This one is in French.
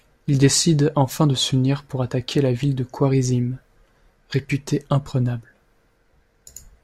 Ils décident enfin de s'unir pour attaquer la ville de Kwarizim, réputée imprenable…